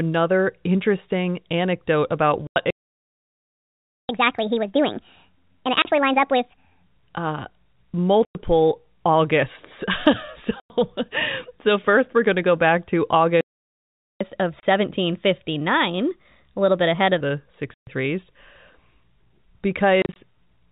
another interesting anecdote about what exactly he was doing. And it actually lines up with uh, multiple Augusts. so, so first we're going to go back to August of 1759, a little bit ahead of the 63s, because